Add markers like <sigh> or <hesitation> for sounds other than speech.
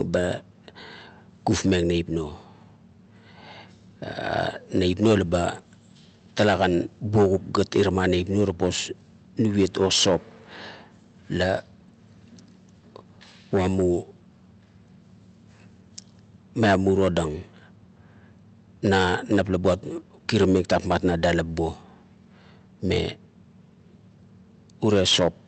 eba kufmeng neip huo <hesitation> neip nuo laba talakanbuokup gat iramaneip nuo sapos nuviet o sop la lanu miamu todang na nap la buat kirameng tatuan na dalap buo ma irie sop